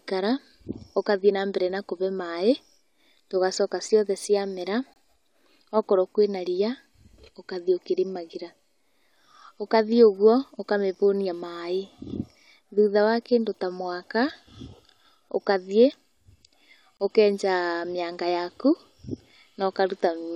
ũkathi nambere na kũve maĩ, ũgacoka ciothe ciamera okorwo kwĩna ria, ũkathiĩ ũkĩrĩmagĩra. Ũkathiĩ ũguo ũkamĩhũnia maĩ, thutha wa kĩndũ ta mwaka ũkathiĩ ũkenja mĩanga yaku, na ũkaruta